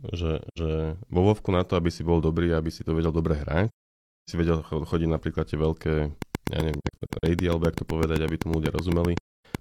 že, že vo Vovku na to, aby si bol dobrý, aby si to vedel dobre hrať si vedel chodiť napríklad tie veľké, ja neviem, jak to, rejdy, alebo jak to povedať, aby tomu ľudia rozumeli,